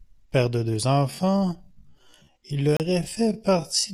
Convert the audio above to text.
père de deux enfants, il aurait fait partie